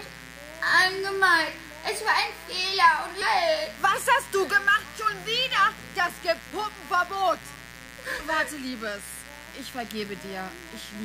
angemalt leid. Was hast du gemacht? Schon wieder? Das gibt Puppenverbot. Warte, Liebes. Ich vergebe dir. Ich